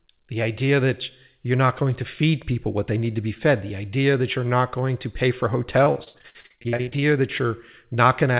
the idea that you're not going to feed people what they need to be fed, the idea that you're not going to pay for hotels, the idea that you're not going to